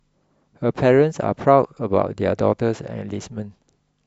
her parents are proud about their daughter's enlistment